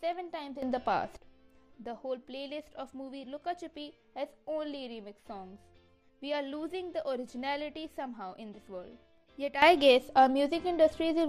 7 times in the past. The whole playlist of movie Luka Chuppi has only remix songs. We are losing the originality somehow in this world. Yet I guess our music industry is